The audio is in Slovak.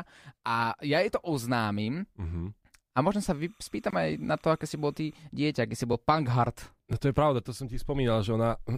a ja jej to oznámim uh-huh. a možno sa spýtam aj na to, aké si bol ty dieťa, aký si bol punk hard. No to je pravda, to som ti spomínal, že ona,